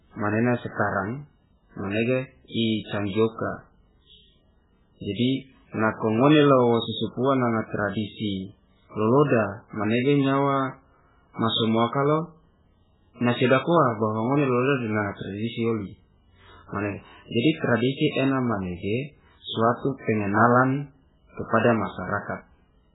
manena sekarang manege i canggih oka jadi nako ngone lo wo sisupu ua nanga tradisi loloda manege nyawa ma somoaka lo ina siodak ua bahwa ngone loloda de nanga tradisi oli mane jadi tradisi ena manege suatu pengenalan kepada masyarakat,